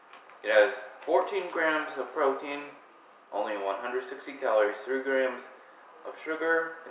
It has 14 grams of protein, 160 calories, 3 grams of sugar, and